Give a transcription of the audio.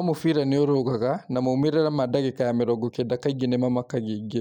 mũbira nĩ ũrũgaga, na maumĩ rĩ ra ma dagĩ ka ya mĩ rongo kenda kaingĩ nĩ mamakagia aingĩ